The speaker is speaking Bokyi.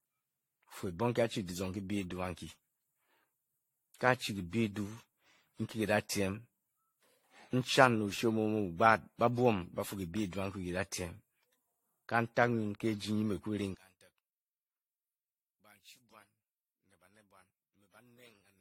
o-fu, ebong nkyi a-chi dyizong edaa anyi a a-chi kyi bi eduu nyi eda-tyem nchan ne oshe omumu gbeat ba-fa, kyibi eduu ankyi kyi da-tyem kantik ka ejii nyi me mu n-ri i neen, banchi bwen ne bare bwon mbe